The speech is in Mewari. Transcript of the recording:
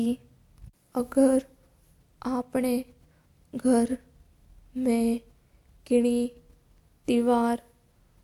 अगर अपना घर रा दिवर